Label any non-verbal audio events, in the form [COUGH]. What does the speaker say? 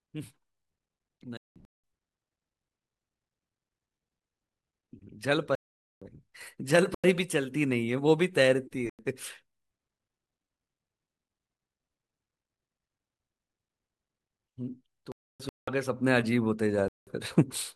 [LAUGHS] नहीं जल पर भाई जल ही भी चलती नहीं है वो भी तैरती है [LAUGHS] के सपने अजीब होते जा फिर